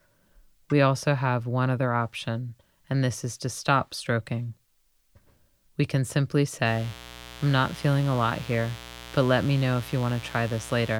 We also have one other option, and this is to stop stroking. We can simply say, I'm not feeling a lot here, but let me know if you want to try this later.